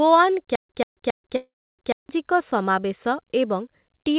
ଗୋଆନ୍ ସାମାଜିକ ସମାବେଶ ଏବଂ